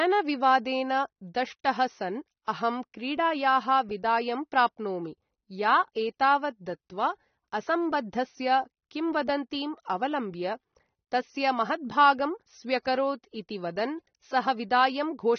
पणनविवादेन दष्टः सन्, अहं क्रीडायाः विदायं प्राप्नोमि, या एतावत् दत्वा, असम्बद्धस्य किंवदन्तीम् अवलम्ब्य, तस्य महद्भागं स्व्यकरोत् इति वदन् सः विदायं